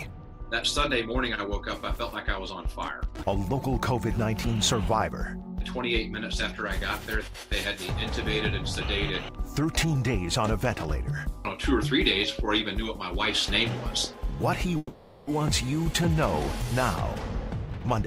That Sunday morning, I woke up, I felt like I was on fire. A local COVID 19 survivor. 28 minutes after I got there, they had me intubated and sedated. 13 days on a ventilator. Know, two or three days before I even knew what my wife's name was. What he wants you to know now. Monday